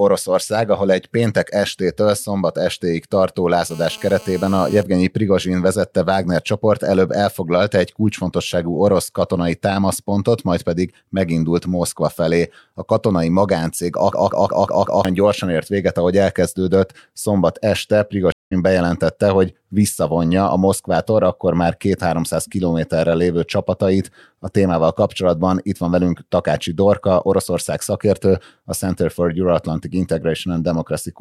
Oroszország, ahol egy péntek estétől szombat estéig tartó lázadás keretében a Jevgenyi Prigozsin vezette Wagner csoport előbb elfoglalta egy kulcsfontosságú orosz katonai támaszpontot, majd pedig megindult Moszkva felé. A katonai magáncég olyan gyorsan ért véget, ahogy elkezdődött, szombat este Prigozsin bejelentette, hogy visszavonja a Moszkvától, akkor már 2-300 kilométerre lévő csapatait a témával kapcsolatban. Itt van velünk Takácsi Dorka, Oroszország szakértő, a Center for Euro-Atlantic Integration and Democracy